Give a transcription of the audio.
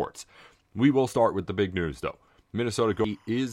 We will start with the big news though. Minnesota Gopher hockey is